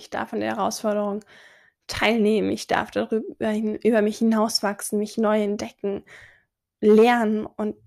ich darf an der Herausforderung teilnehmen, ich darf darüber hin, über mich hinauswachsen, mich neu entdecken, lernen und